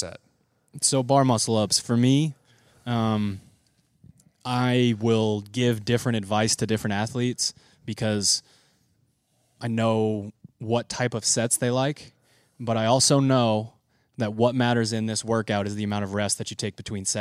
set so bar muscle ups for me. Um, I will give different advice to different athletes because I know what type of sets they like, but I also know that what matters in this workout is the amount of rest that you take between